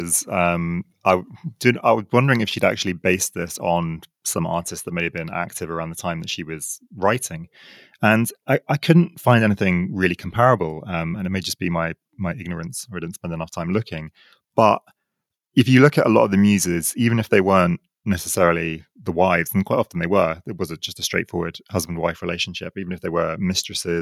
um, I did. I was wondering if she'd actually based this on some artists that may have been active around the time that she was writing. And I, I couldn't find anything really comparable. Um, and it may just be my my ignorance, or I didn't spend enough time looking. But if you look at a lot of the muses, even if they weren't necessarily the wives, and quite often they were, it was a, just a straightforward husband wife relationship, even if they were mistresses